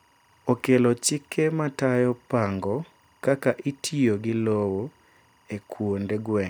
okelo chike matayo pang'o kaka itiyo gi lowo e kuonde gweng'